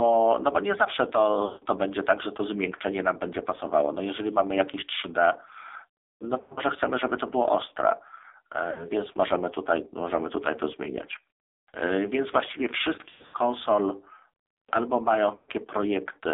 Bo, no bo nie zawsze to, to będzie tak, że to zmiękczenie nam będzie pasowało. No jeżeli mamy jakieś 3D, no to może chcemy, żeby to było ostre, e, więc możemy tutaj, możemy tutaj to zmieniać. E, więc właściwie wszystkie z konsol albo mają takie projekty,